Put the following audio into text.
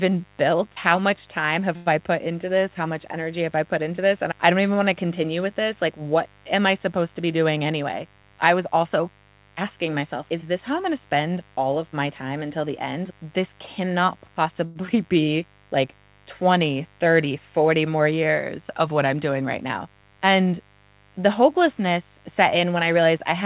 even built? How much time have I put into this? How much energy have I put into this? And I don't even want to continue with this. Like, what am I supposed to be doing anyway? I was also asking myself, is this how I'm going to spend all of my time until the end? This cannot possibly be like 20, 30, 40 more years of what I'm doing right now. And the hopelessness set in when I realized I